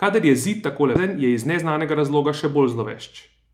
Kadar je Zid takole prazen, je iz neznanega razloga še bolj zlovešč.